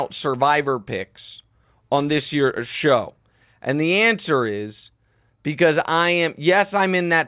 out survivor picks on this year's uh, show? And the answer is because I am, yes, I'm in that